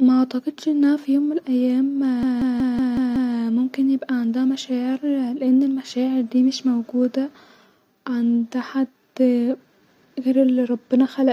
م-عتقدش انها في يوم من الايام ممكن يبقي عندها مشاعر لان المشاعر دي مش موجوده-عند حد غير-الي ربنا